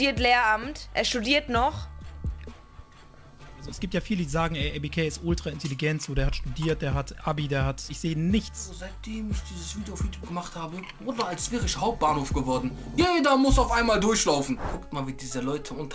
Lehramt, er studiert noch es gibt ja viele, die sagen, ey, ABK ist ultra intelligent, so der hat studiert, der hat Abi, der hat. Ich sehe nichts. Seitdem ich dieses Video auf YouTube gemacht habe, wurde als wäre ich Hauptbahnhof geworden. Jeder muss auf einmal durchlaufen. Guckt mal, wie diese Leute